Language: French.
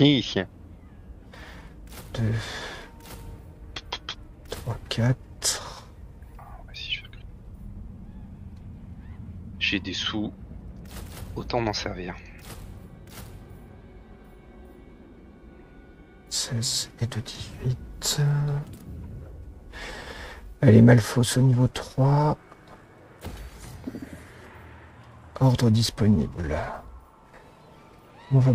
De... 3, 4. J'ai des sous, autant m'en servir. 16 et de 18. Elle est mal fausse au niveau 3. Ordre disponible. On va